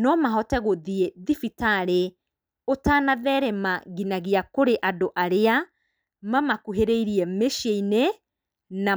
no mahote gũthiĩ thibitarĩ ũtanatherema ngina kũrĩ andũ arĩa mamakuhĩrĩirie mĩciĩ-inĩ na